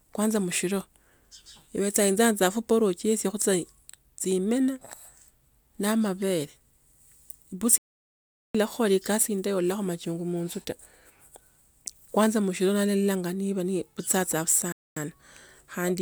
kwanza mshlo. Ibhecha enzanza khopore uchiwe tsekosai, chihimene na mabele. Ipusi ilakhukhola kazi indayi sola nyola machungu munju taa. Kwanza mshlo ni ilo ibhecha mshashafu sana. Khandi